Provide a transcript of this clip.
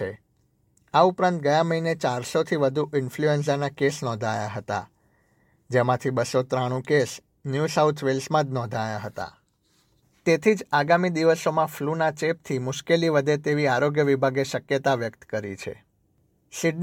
છે આ ઉપરાંત ગયા મહિને ચારસોથી વધુ ઇન્ફ્લુએન્ઝાના કેસ નોંધાયા હતા જેમાંથી બસો ત્રાણું કેસ ન્યૂ સાઉથ વેલ્સમાં જ નોંધાયા હતા તેથી જ આગામી દિવસોમાં ફ્લૂના ચેપથી મુશ્કેલી વધે તેવી આરોગ્ય વિભાગે શક્યતા વ્યક્ત કરી છે સિડની